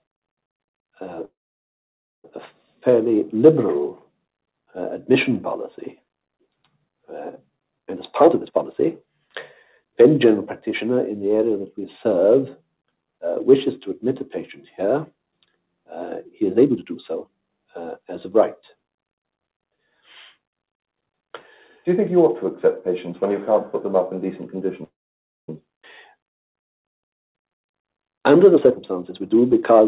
uh, a fairly liberal uh, admission policy. Uh, and as part of this policy, if any general practitioner in the area that we serve wishes to admit a patient here, he is able to do so as of right. Do you think you ought to accept patients when you can't put them up in decent conditions? Under the circumstances, we do because